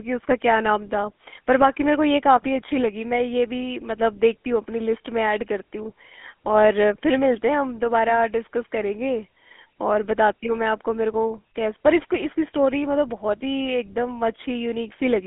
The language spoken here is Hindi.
कि उसका क्या नाम था पर बाकी मेरे को ये काफ़ी अच्छी लगी मैं ये भी मतलब देखती हूँ अपनी लिस्ट में ऐड करती हूँ और फिर मिलते हैं हम दोबारा डिस्कस करेंगे और बताती हूँ मैं आपको मेरे को कैस पर इसको इसकी स्टोरी मतलब बहुत ही एकदम अच्छी यूनिक सी लगी